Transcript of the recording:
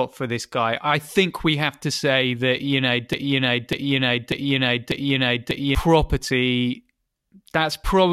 for this guy, I think we have to say that, you know, doing property, that's probably